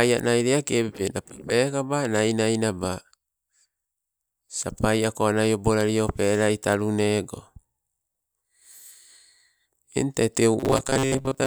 nai lea kebepe napo pekaba nainai naba. Sapaia ko nai obolalio pelai talunego eng tee teu uwaka lepo